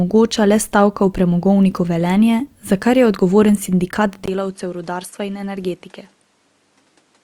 mogoča le stavka v Premogovniku Velenje, za kar je odgovoren sindikat delavcev rudarstva in energetike.